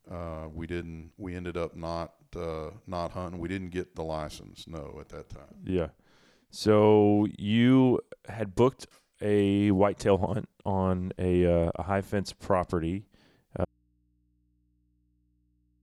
Uh, we didn't. We ended up not uh, not hunting. We didn't get the license. No, at that time. Yeah. So you had booked a whitetail hunt on a, uh, a high fence property, uh,